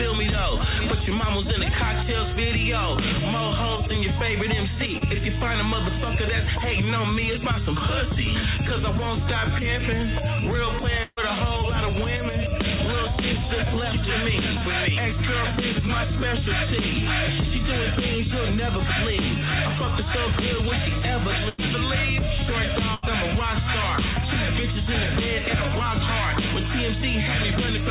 feel me though. But your mom was in the cocktails video. More hoes than your favorite MC. If you find a motherfucker that's hating on me, it's my some pussy. Cause I won't stop pimping. Real playing with a whole lot of women. Little shit's just left to me. Ex girlfriend's my specialty. She doing things you'll never believe. I fucked her so good, would she ever leave? Short